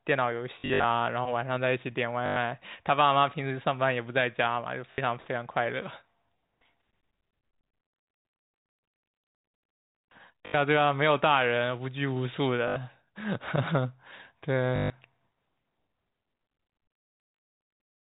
电脑游戏啊，然后晚上在一起点外卖。他爸妈平时上班也不在家嘛，就非常非常快乐。对啊，对啊，没有大人，无拘无束的。对。